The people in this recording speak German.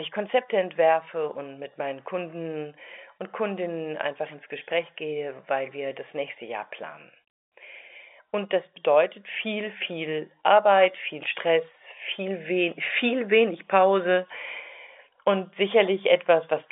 ich Konzepte entwerfe und mit meinen Kunden und Kundinnen einfach ins Gespräch gehe, weil wir das nächste Jahr planen. Und das bedeutet viel, viel Arbeit, viel Stress, viel, wen viel wenig Pause und sicherlich etwas, was